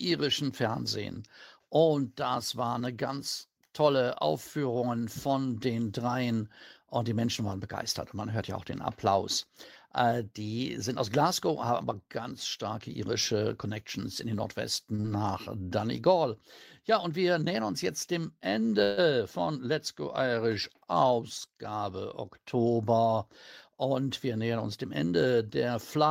irischen Fernsehen. Und das war eine ganz tolle Aufführung von den dreien und die Menschen waren begeistert und man hört ja auch den Applaus. Äh, die sind aus Glasgow, haben aber ganz starke irische Connections in den Nordwesten nach Donegal. Ja, und wir nähern uns jetzt dem Ende von Let's Go Irish Ausgabe Oktober und wir nähern uns dem Ende der Fla